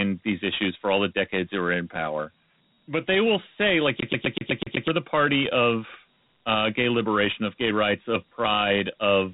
these issues for all the decades they were in power. But they will say, like, the party of uh, gay liberation, of gay rights, of pride, of